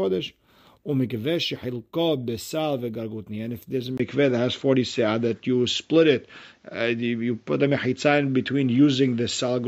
kodesh. And if there's a mikveh that has 40 se'ah, that you split it, uh, you put the mechitza in between using the sal